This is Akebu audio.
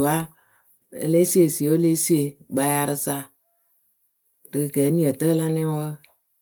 Elée sie esi oo, e lée sie gbaayaarɨ sa, rǝ kɛɛniǝtǝǝ la nɛŋ wǝǝ.